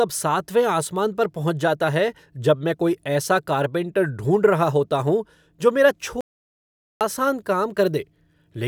तब सातवें आसमान पर पहुंच जाता है, जब मैं कोई ऐसा कारपेंटर ढूंढ रहा होता हूँ, जो मेरा छोटा आसान काम कर दे,